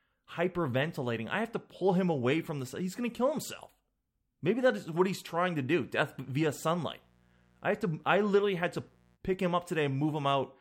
hyperventilating. I have to pull him away from the sun. He's going to kill himself. Maybe that is what he's trying to do death via sunlight. I have to, I literally had to pick him up today and move him out